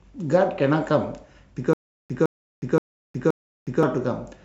guard cannot come because far to come